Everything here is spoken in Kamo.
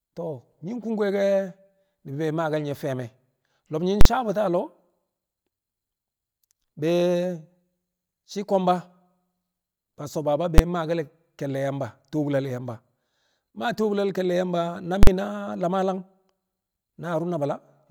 to̱o̱ nyi̱ kung kwe̱e̱ke̱ ni̱bi̱ be maake̱l nye̱ fẹe̱me̱ lo̱b nyi̱ saabbu̱ti̱ lo̱o̱ be shi̱ ko̱mba Pastor Baba be maake̱l ke̱lle̱ Yamba, tobulal Yamba mmaa tobulal ke̱lle̱ Yamba na mi̱ na Lamalam na Haruna Bala